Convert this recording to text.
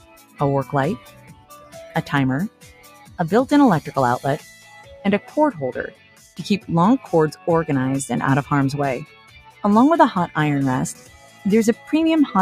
a work light, a timer, a built-in electrical outlet, and a cord holder to keep long cords organized and out of harm's way. Along with a hot iron rest, there's a premium hot